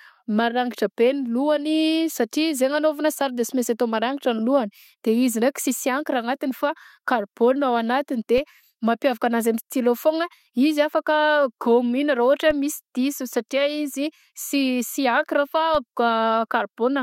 marangitra be ny lohany satria izy agnanaovana sary de tsy maintsy atao maragnitra ny lohany de izy ndraiky sisy ankra agnatiny fa karbôna ny ao agnatiny de mampiavaka ananjy amy stylo foagna a izy afaka gômina raha ohatra hoe misy diso satria izy sy i ankra fa a karbôna ny